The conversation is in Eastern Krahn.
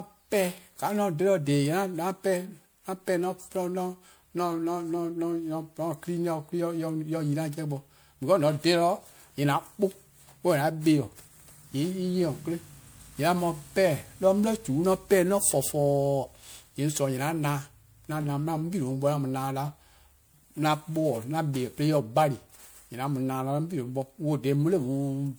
'pehn dih, :mor 'on :dhe-dih :dheeee: :yee' 'on 'pehn-dih. 'An 'pehn-dih 'an 'kpa+-a yi en 'jeh bo. Because :mor :on :dhe-dih :yee' an-a' 'kpuh-: 'dekorn: an-a' buh+-: :yee' en 'ye-dih :on 'kle. :yee' 'an mu-dih 'pehn, 'de 'on 'bli :chuu 'di, :mor 'on 'pehn-dih 'on :forn fornornorn:,:yee' 'on :sorn 'weh 'an na-dih 'an-dih 'an mu 'de 'on 'bei' bo 'an mu-dih :na 'da. 'An 'kpuh-: 'an buh+-: :mor en gba-dih :yee' 'an mu-dih :na-da 'de 'on 'bei' bo. "Wluh-da :dha :daa mu 'de